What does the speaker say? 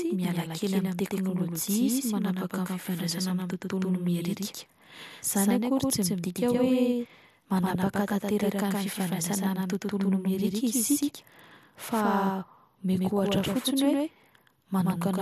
ny miala kely amin'ny teknôlôjia sy manapaka fifandraisana amin'ny tontolo nomerika, izany akory tsy midika hoe manapaka tanteraka ny fifandraisana amin'ny tontolo nomerika isika fa omeko ohatra fotsiny hoe manokana